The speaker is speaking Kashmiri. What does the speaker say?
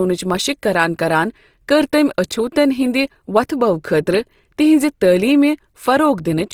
مشق کران کران کٔر تٔمۍ اچھوتن ہندِ ووتھبھوٕ خٲطرٕ تِہنزِ تٔعلیمہِ فروغ دِنٕچہِ